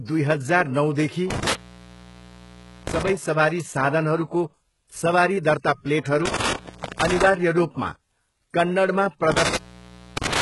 दुई हजार नौदेखि सवारी साधनहरूको सवारी दर्ता प्लेटहरू अनिवार्य रूपमा कन्नडमा